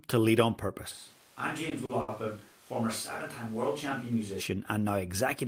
to Lead on Purpose. I'm James Laughlin, former seven time world champion musician and now executive